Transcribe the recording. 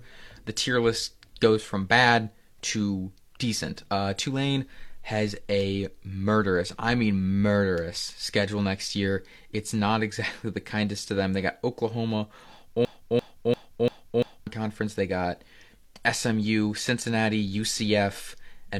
the tier list goes from bad to decent. Uh, Tulane has a murderous, I mean murderous, schedule next year. It's not exactly the kindest to them. They got Oklahoma, Ole non-conference. They got SMU, Cincinnati, UCF, and